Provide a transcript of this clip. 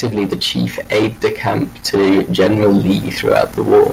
the chief aide-de-camp to General Lee throughout the war.